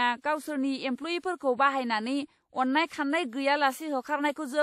गावसोरनि एमप्ल'यिफोरखौ बाहायनानै अन्नाय खान्नाय गैयालासे होखारनायखौ